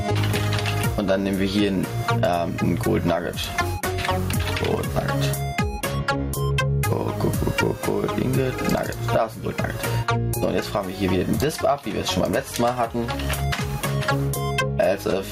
Und dann nehmen wir hier ein, ähm, ein Gold Nugget. Gold Nugget cool, Nugget. Da ist ein Gold Nugget. So, und jetzt fragen wir hier wieder den Disp ab, wie wir es schon beim letzten Mal hatten. Als if.